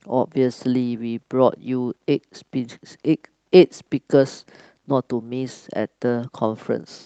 obviously we brought you eight speeches eight eight speakers not to miss at the conference